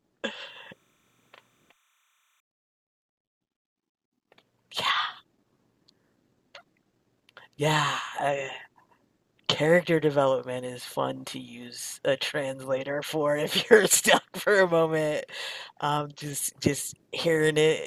Yeah, yeah. Uh, character development is fun to use a translator for if you're stuck for a moment. Um, just just hearing it,